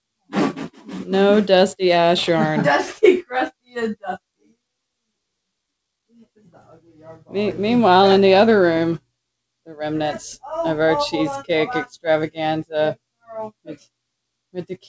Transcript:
No Dusty ash yarn. dusty, crusty, and dusty. Me- meanwhile, in the other room, the remnants oh, of our cheesecake extravaganza with, with the